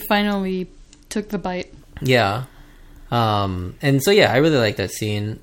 finally took the bite. Yeah. Um, and so yeah, I really like that scene.